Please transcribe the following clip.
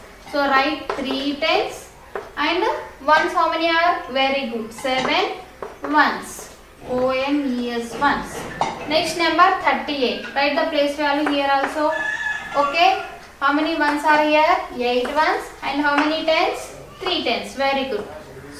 so write three tens and ones how many are very good seven ones o n e s ones next number 38 write the place value here also okay how many ones are here eight ones and how many tens three tens very good